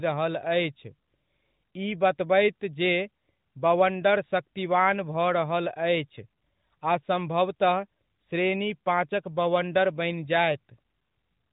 रहल अछि, ई बतबैत जे बवण्डर शक्तिवान भऽ रहल अछि, आ सम्भवतः श्रेणी पाँचक बवण्डर बनि जायत।